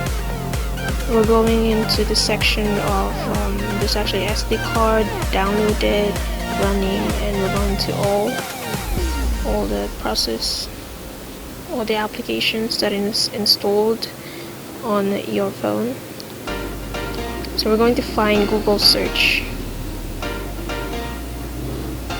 we're going into the section of um, there's actually SD card downloaded running and we're going to all all the process all the applications that is installed on your phone so we're going to find Google search